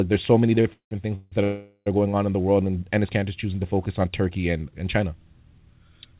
Like there's so many different things that are going on in the world, and Enes is choosing to focus on Turkey and, and China.